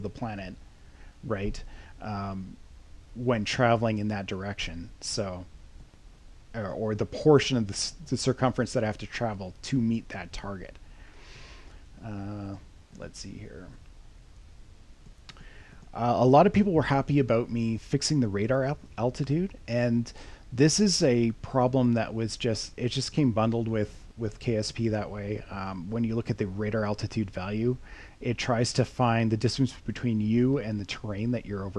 the planet, right? Um, when traveling in that direction, so or, uh, or the portion of the, the, circumference that I have to travel to meet that target. Uh, let's see here. Uh, a lot of people were happy about me fixing the radar al altitude and this is a problem that was just it just came bundled with with KSP that way. Um, when you look at the radar altitude value, it tries to find the distance between you and the terrain that you're over